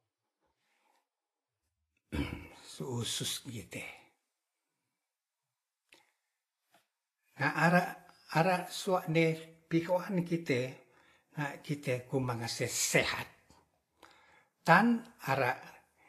na ara, ara sua'ne pihoan kite na kite komasas messehat tan ara